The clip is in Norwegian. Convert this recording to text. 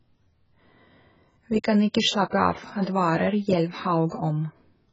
Vi kan ikke slappe av , advarer Hjelmhaug om.